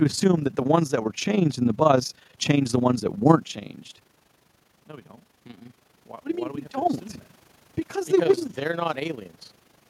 to assume that the ones that were changed in the bus changed the ones that weren't changed. No, we don't. Why, what do you mean do we, we don't? Because, because they wouldn't. They're not aliens.